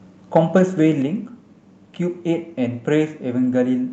Compassvale Link Cube eight and Praise Evangelical